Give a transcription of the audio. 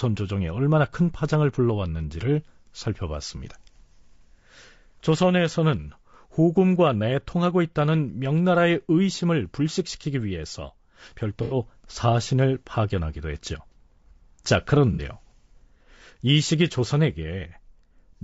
조정에 얼마나 큰 파장을 불러왔는지를 살펴봤습니다. 조선에서는 호금과 내통하고 있다는 명나라의 의심을 불식시키기 위해서 별도로 사신을 파견하기도 했죠. 자, 그런데요. 이 시기 조선에게